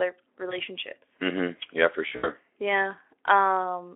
other relationships. Mm-hmm. Yeah, for sure. Yeah. Um,